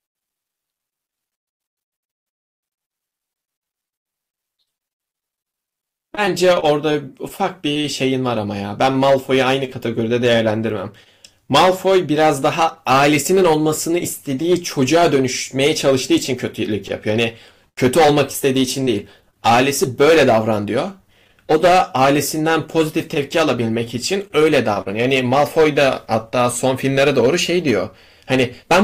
Bence orada ufak bir şeyin var ama ya. Ben Malfoy'u aynı kategoride değerlendirmem. Malfoy biraz daha ailesinin olmasını istediği çocuğa dönüşmeye çalıştığı için kötülük yapıyor. Yani kötü olmak istediği için değil. Ailesi böyle davran diyor. O da ailesinden pozitif tepki alabilmek için öyle davranıyor. Yani Malfoy da hatta son filmlere doğru şey diyor. Hani ben